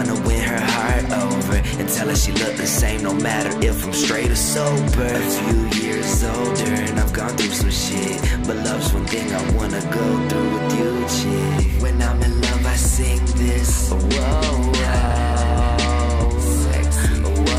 wanna win her heart over And tell her she looked the same No matter if I'm straight or sober A few years older and I've gone through some shit But love's one thing I wanna go through with you, chick